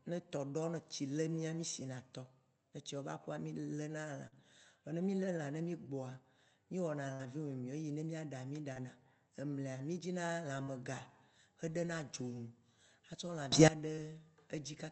ne tɔ ɖo ne tsi le mìa, mì sina tɔ ne tsiawo va ƒua mì Lena lã. Vɔ ne mì le lã ye mì gbɔa, eyi ne mìaɖa mì ɖana, mlea mìdzina lãmegã xe ɖena dzo nu atsɔ lãvia ɖe edzi